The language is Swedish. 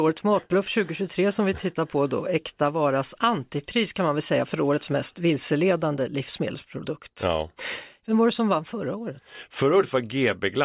årets matbluff 2023 som vi tittar på då, Äkta Varas antipris kan man väl säga för årets mest vilseledande livsmedelsprodukt. Ja. Vem var det som vann förra året? Förra året var GB